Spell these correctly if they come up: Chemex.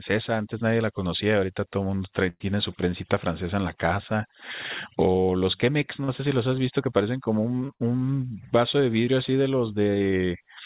francesa, antes nadie la conocía, ahorita todo el mundo trae- tiene su prensita francesa en la casa, o los Chemex, no sé si los has visto que parecen como un, un vaso de vidrio así de los de,